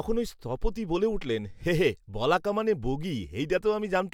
তখন ওই স্থপতি বলে উঠলেন; 'হেঁঃ হেঁঃ বলাকা মানে বগী হেইডা তো আমি জানতাম